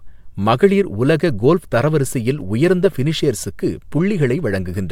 மகளிர் உலக கோல்ஃப் தரவரிசையில் உயர்ந்த ஃபினிஷேர்ஸுக்கு புள்ளிகளை வழங்குகின்றன.